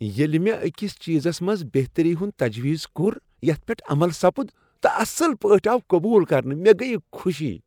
ییلِہ مےٚ أکِس چیزس منٛز بہتری ہُند تجویز کوٚر یتھ پیٹھ عمل سپُد تہٕ اصل پٲٹھۍ آو قبول کرنہٕ ،مےٚ گٔیۍ خوشی ۔